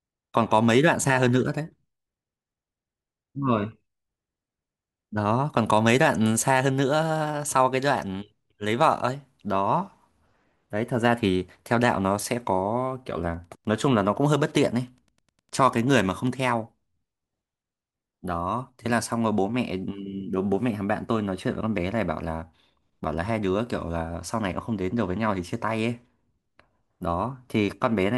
còn có mấy đoạn xa hơn nữa đấy đúng rồi đó còn có mấy đoạn xa hơn nữa sau cái đoạn lấy vợ ấy đó Đấy, thật ra thì theo đạo nó sẽ có kiểu là nói chung là nó cũng hơi bất tiện ấy cho cái người mà không theo. Đó, thế là xong rồi bố mẹ đố bố mẹ thằng bạn tôi nói chuyện với con bé này bảo là bảo là hai đứa kiểu là sau này nó không đến được với nhau thì chia tay ấy. Đó, thì con bé